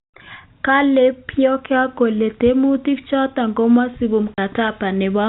Kale Pyongyang kole tiemutik choto komesubi mkataba nebo